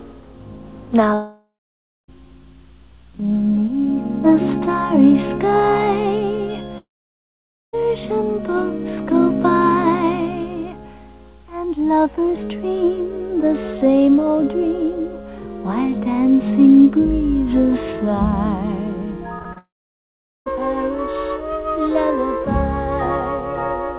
Now am the starry sky. Excursion boats go by, and lovers dream the same old dream while dancing breezes sigh. A Paris lullaby.